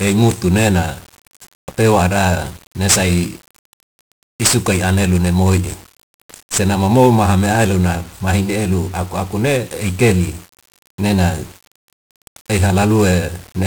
eimu tu nena apewa ada nesai isukai anelu nemoi senama momo mahame ailuna mahina elu aku ne ikeli nena eiha lalue